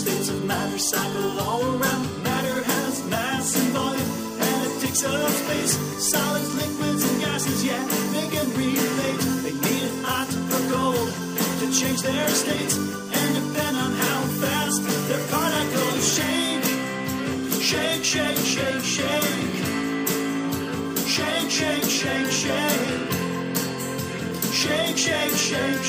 states of matter cycle all around physics of space, solids, liquids, and gases, yeah, they can relate. They need hot or cold to change their states, and depend on how fast their particles shake. Shake, shake, shake, shake. Shake, shake, shake, shake. Shake, shake, shake,